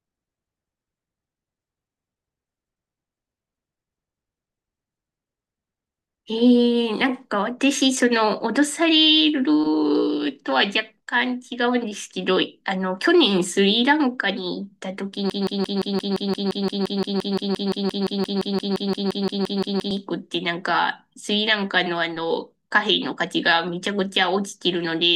ええなんか私、その、脅されるとは若干違うんですけど、あの、去年スリランカに行った時しくって、なんか、スリランカのあの、貨幣の価値がめちゃくちゃ落ちてるので、